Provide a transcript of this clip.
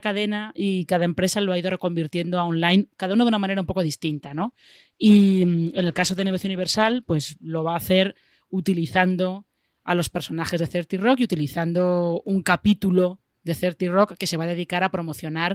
cadena y cada empresa lo ha ido reconvirtiendo a online, cada uno de una manera un poco distinta, ¿no? Y mm, en el caso de NBC Universal, pues lo va a hacer utilizando a los personajes de 30 Rock y utilizando un capítulo de 30 Rock que se va a dedicar a promocionar